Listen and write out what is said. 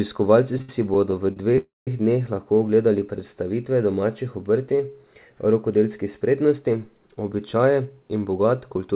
Obiskovalci si bodo v dveh dneh lahko ogledali predstavitve domačih obrti rokodelskih spretnosti, običaje in bogat